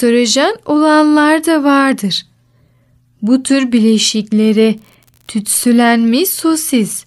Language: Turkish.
kanserojen olanlar da vardır. Bu tür bileşikleri tütsülenmiş sosis,